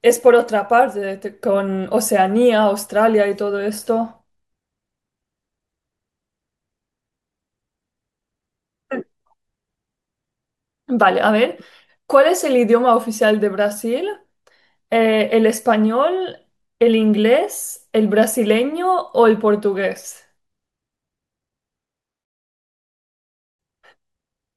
es por otra parte, te- con Oceanía, Australia y todo esto. Vale, a ver, ¿cuál es el idioma oficial de Brasil? Eh, ¿el español, el inglés, el brasileño o el portugués?